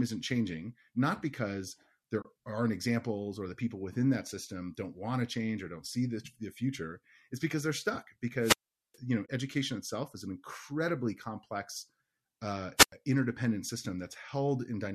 isn't changing, not because there aren't examples or the people within that system don't want to change or don't see the, the future it's because they're stuck because you know education itself is an incredibly complex uh, interdependent system that's held in